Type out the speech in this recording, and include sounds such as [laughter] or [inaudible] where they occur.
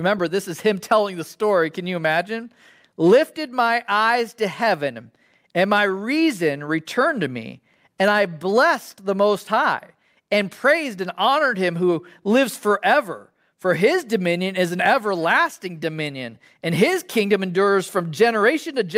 remember this is him [laughs] telling the story, can you imagine? Lifted my eyes to heaven, and my reason returned to me, and I blessed the Most High and praised and honored him who lives forever. For his dominion is an everlasting dominion, and his kingdom endures from generation to